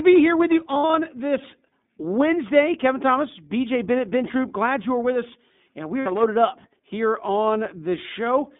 be here with you on this Wednesday. Kevin Thomas, BJ Bennett, Ben Troupe, glad you are with us. And we loaded up here on the show.